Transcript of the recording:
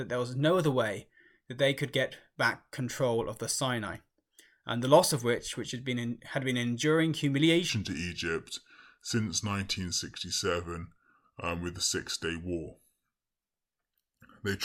that there was no other way that they could get back control of the Sinai, and the loss of which, which had been in, had been enduring humiliation to Egypt since 1967 um, with the Six Day War. They